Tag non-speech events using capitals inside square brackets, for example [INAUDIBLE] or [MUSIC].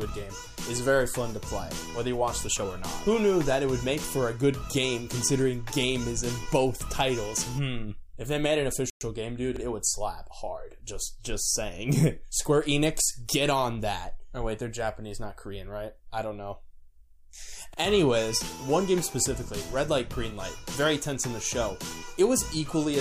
Squid Game, is very fun to play, whether you watch the show or not. Who knew that it would make for a good game considering game is in both titles? Hmm. If they made an official game, dude, it would slap hard. Just just saying. [LAUGHS] Square Enix, get on that. Oh wait, they're Japanese, not Korean, right? I don't know. Anyways, one game specifically, Red Light, Green Light, very tense in the show. It was equally